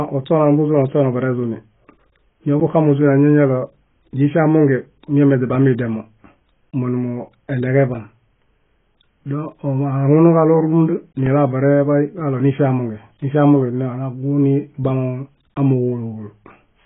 ośona nuḃuzuni ośona barezuni. Ñoḃuxaḃuzuni añoniñaɭo źifiamonge miame źibamidiamo. Monumueɭeġeḃaan. Dõ ómahaŋunuġaɭo rúmunda nilabareḃaiġaɭo nifiamonge. Nifiamonge na nagũ nibaloŋ amooġo úlu úlu.